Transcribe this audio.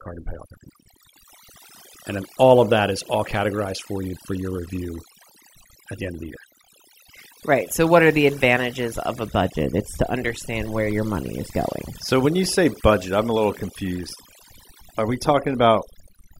card and pay off every month. And then all of that is all categorized for you for your review at the end of the year. Right. So, what are the advantages of a budget? It's to understand where your money is going. So, when you say budget, I'm a little confused. Are we talking about